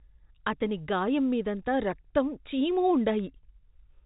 అతని గాయం మీదంతా రక్తం, చీము ఉండాయి.